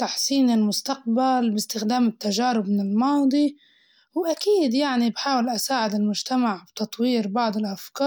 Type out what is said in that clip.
تحسين المستقبل باستخدام التجارب من الماضي، وأكيد يعني بحاول أساعد المجتمع وتطوير بعض الأفكار